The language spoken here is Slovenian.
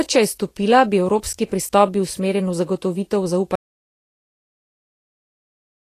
Grčija izstopila, bi evropski pristop bil usmerjen v zagotovitev zaupanja